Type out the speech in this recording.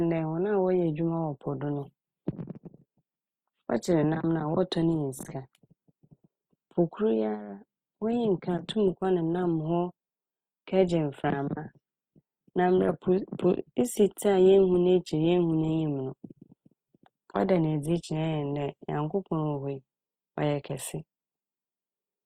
hɔn a wɔyɛ edwuma wɔ po do no wɔkyer nam na wɔtɔn nya sika. Po kor yi ara w'enyi nnka a itum kɔ nenaam ho kɛgye mframa. Na mrɛ po - po isi tse a yennhu n'ekyir na yennhu n'enyim no ɔda nedzi kyerɛ hɛn dɛ Nyankopɔn wɔ hɔ yi ɔyɛ kɛse